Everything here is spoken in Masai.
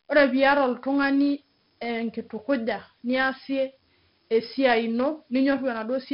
ore piiyata oltung'ani enkitukuja niasie esiai ino ninyoru enaduo siai